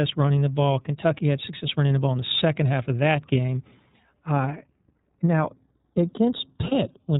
running the ball. Kentucky had success running the ball in the second half of that game. Uh, now, against Pitt, when